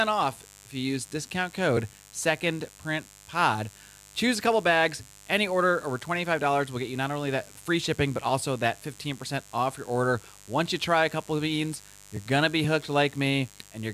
off if you use discount code second print pod. Choose a couple bags. Any order over $25 will get you not only that free shipping, but also that 15% off your order. Once you try a couple of beans, you're going to be hooked like me, and you're